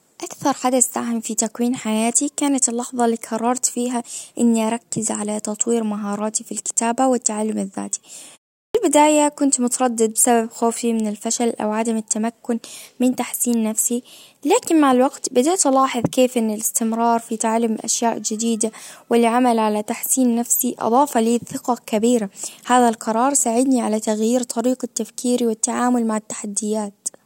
اكثر حدث ساهم في تكوين حياتي كانت اللحظة اللي قررت فيها اني اركز على تطوير مهاراتي في الكتابة والتعلم الذاتي. البداية كنت متردد بسبب خوفي من الفشل او عدم التمكن من تحسين نفسي. لكن مع الوقت بذات لاحظ كيف ان الاستمرار في تعليم اشياء جديدة والعمل على تحسين نفسي اضاف لي ثقة كبيرة. هذا القرار ساعدني على تغيير طريقة تفكيري والتعامل مع التحديات.